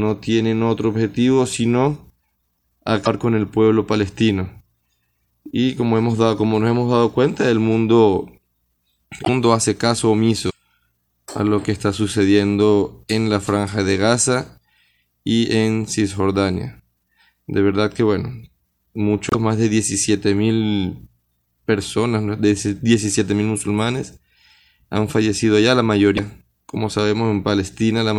No tienen otro objetivo sino acabar con el pueblo palestino. Y como hemos dado, como nos hemos dado cuenta, el mundo mundo hace caso omiso a lo que está sucediendo en la franja de Gaza y en Cisjordania. De verdad que bueno, muchos más de 17.000 personas, de 17.000 musulmanes, han fallecido ya la mayoría, como sabemos en Palestina, la